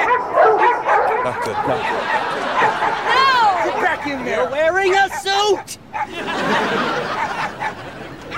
not good. No! Get back in there! You're wearing a suit!